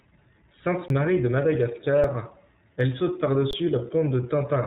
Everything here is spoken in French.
Sainte-Marie de Madagascar, elle saute par-dessus la pointe de Tintingue.